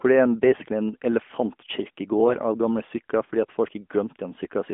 Hvor det er en basically en elefantkirkegård av gamle sykler fordi at folk har glemt igjen syklene